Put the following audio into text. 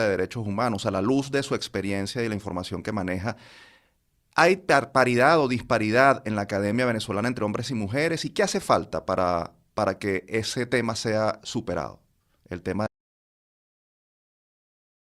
de derechos humanos, a la luz de su experiencia y la información que maneja, ¿hay paridad o disparidad en la academia venezolana entre hombres y mujeres? ¿Y qué hace falta para, para que ese tema sea superado, el tema en,